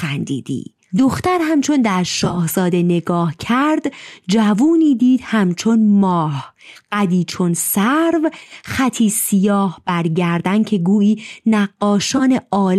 میخندیدی دختر همچون در شاهزاده نگاه کرد جوونی دید همچون ماه قدی چون سرو خطی سیاه برگردن که گویی نقاشان عالم